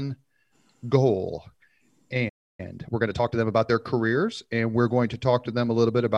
goal. And we're going to talk to them about their careers and we're going to talk to them a little bit about